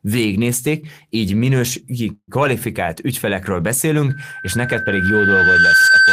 végignézték, így minős, kvalifikált ügyfelekről beszélünk, beszélünk, és neked pedig jó dolgod lesz a konzultációkon,